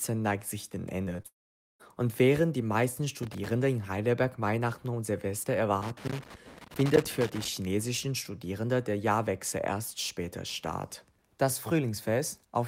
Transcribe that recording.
neigt sich dem Ende Und während die meisten Studierenden in Heidelberg Weihnachten und Silvester erwarten, findet für die chinesischen Studierenden der Jahrwechsel erst später statt. Das Frühlingsfest, auf